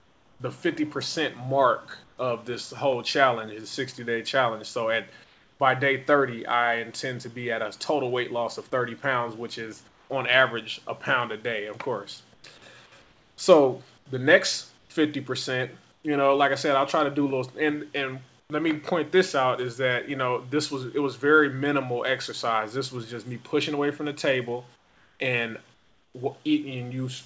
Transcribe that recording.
the 50% mark of this whole challenge, this 60-day challenge. So at by day 30, I intend to be at a total weight loss of 30 pounds, which is on average a pound a day, of course. So the next 50%, you know, like I said, I'll try to do little and and let me point this out is that, you know, this was it was very minimal exercise. This was just me pushing away from the table and eating you've